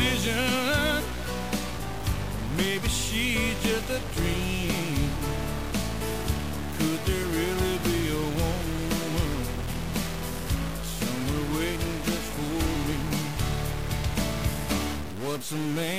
vision, maybe she's just a dream. could there really be a woman somewhere waiting just for me? What's a man